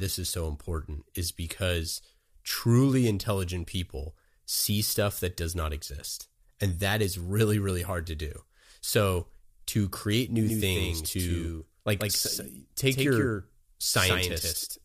this is so important is because truly intelligent people see stuff that does not exist. And that is really, really hard to do. So, to create new things, to like take your scientist